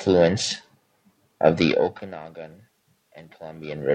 confluence of the Okanogan and Columbia